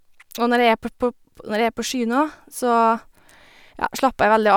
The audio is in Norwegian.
Og når jeg er på på p Når jeg på sjyna, så, ja, slapper jeg veldig